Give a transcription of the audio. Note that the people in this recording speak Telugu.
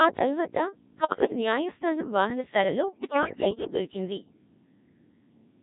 ఆ తర్వాత కారు న్యాయస్థానం వాహనశాలలో పార్క్ అయి దొరికింది.